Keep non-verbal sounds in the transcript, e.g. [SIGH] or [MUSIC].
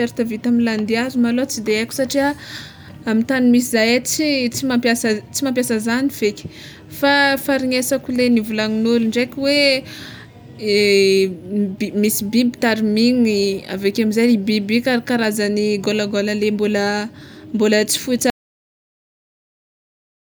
vita amy landihazo malôha tsy de aiko satria amy tany misy zahay tsy tsy mampiasa tsy mampiasa zagny feky fa ny faharignesako le nivolanin'olo ndraiky hoe [HESITATION] misy biby tariminy aveke amizay i biby io karakarazany gôlagôla le mbola mbola tsy foy tsara